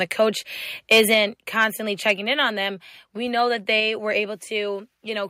the coach isn't constantly checking in on them, we know that they were able to, you know,